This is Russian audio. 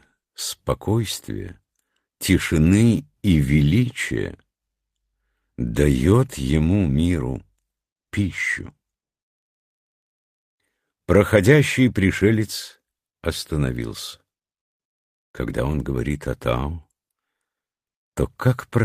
спокойствия, тишины и величия дает ему миру пищу. Проходящий пришелец остановился. Когда он говорит о тао, то как